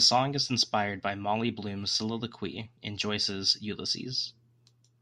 song is inspired by Molly Bloom's soliloquy in Joyce's "Ulysses".